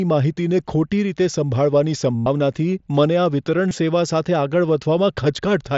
માહિતીને ખોટી રીતે સંભાળવાની સંભાવનાથી, મને આ વિતરણ સેવા સાથે આગળ વધવામાં ખચકાટ